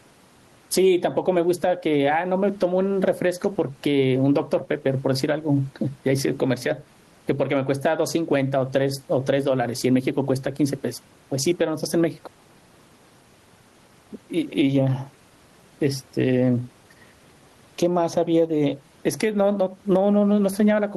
Sí, tampoco me gusta que, ah, no me tomo un refresco porque un doctor Pepper, por decir algo, ya hice comercial, que porque me cuesta dos cincuenta o tres o 3 dólares y en México cuesta 15 pesos. Pues sí, pero no estás en México. Y, y ya, este, ¿qué más había de...? Es que no, no, no, no, no, no extrañaba la